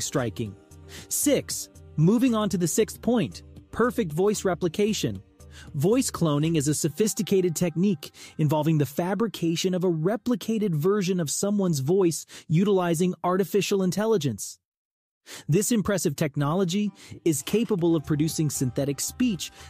striking. 6. Moving on to the sixth point perfect voice replication. Voice cloning is a sophisticated technique involving the fabrication of a replicated version of someone's voice utilizing artificial intelligence. This impressive technology is capable of producing synthetic speech